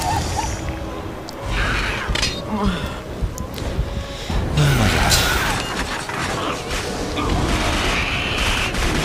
Oh my